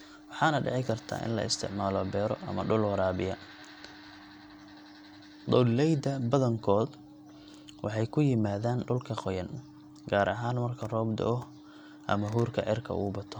waxaana dhici karta in la isticmaalo beero ama dhul waraabiya. Doolleyda badankood waxay ku yimaadaan dhulka qoyan, gaar ahaan marka roob da’o ama huurka cirka uu bato.